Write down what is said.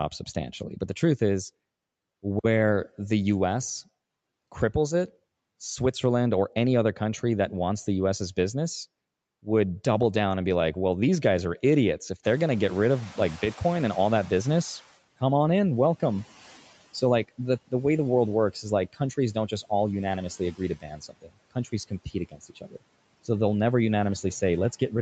substantially. But the truth is, where the U.S. cripples it Switzerland or any other country that wants the US's business would double down and be like, well, these guys are idiots. If they're going to get rid of like Bitcoin and all that business, come on in, welcome. So, like, the, the way the world works is like countries don't just all unanimously agree to ban something, countries compete against each other. So, they'll never unanimously say, let's get rid